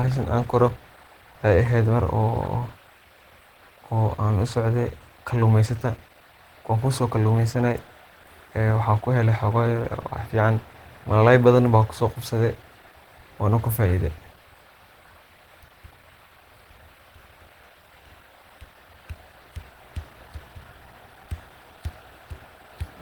bahashan on koro waxay eheed mar oo an usocde kaluumeysata wankuso kaluumeysanay ee waxan kuheli woxogo yar wax fican, malalay badan ban kuso qabsade wanu kufaide